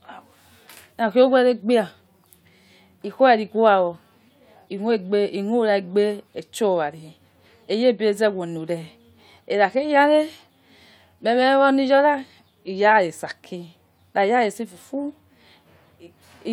ikha khuogwo irebia ikhue loigwo awo ikhuragbe aishowa re eye beza wello ore ikhaghe yare meme wo liyora ira itse aki ikhaya itse fufu